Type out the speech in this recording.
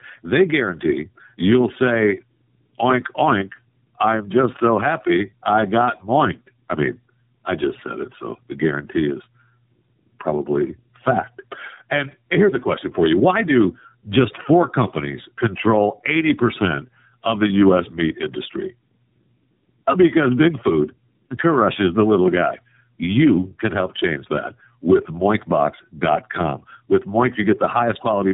They guarantee you'll say, oink, oink, I'm just so happy I got moinked. I mean, I just said it, so the guarantee is probably fact. And here's a question for you Why do just four companies control 80% of the U.S. meat industry? Uh, because big food crushes the little guy. You can help change that with moinkbox.com. With Moink, you get the highest quality